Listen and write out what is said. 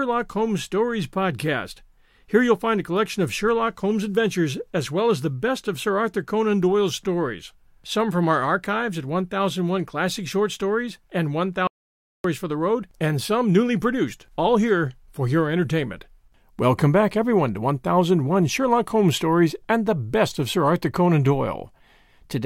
Sherlock Holmes Stories podcast. Here you'll find a collection of Sherlock Holmes adventures as well as the best of Sir Arthur Conan Doyle's stories. Some from our archives at 1001 Classic Short Stories and 1001 Stories for the Road, and some newly produced, all here for your entertainment. Welcome back, everyone, to 1001 Sherlock Holmes Stories and the best of Sir Arthur Conan Doyle.